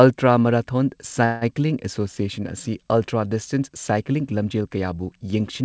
ultra marathon cycling association ꯑꯁꯤ ultra distance cycling ꯂꯝꯖꯦꯜ ꯀꯌꯥꯕꯨ ꯌꯦꯡꯁꯤꯟꯅꯕ